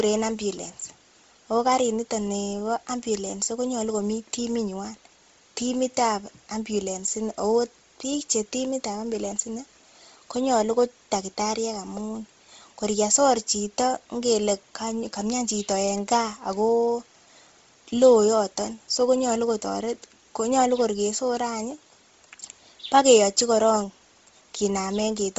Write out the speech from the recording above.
ambiulens ako karit niton nibo ambiulens konyolu komii timitnyan timitab ambiulens ini ako biik che timitab ambiulens ini konyolu ko takitariek amun kor yesor chito ngele kamian chito en gaa ako loo yoton so konyolu kotoret ko nyolu kor kesoren any ih bokeyochi koron kinamen